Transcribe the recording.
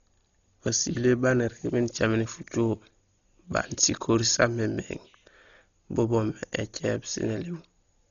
Basilé baan irégmé nicaméné fucoho baan sikori samémééŋ bo boomé écééb sén éliw.